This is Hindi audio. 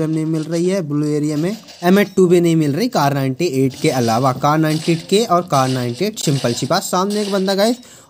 नहीं मिल रही है ब्लू एरिया में एम एट टू भी नहीं मिल रही कार नाइन्टी एट के अलावा कार नाइन्टी एट के और कार नाइन्टी एट सिंपल सी बात सामने एक बंदा गए